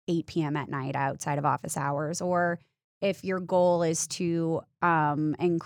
8 p.m. at night outside of office hours. Or if your goal is to um,